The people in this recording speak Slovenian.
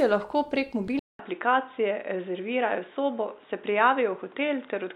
lahko prek mobilne aplikacije rezervirajo sobo, se prijavijo v hotel ter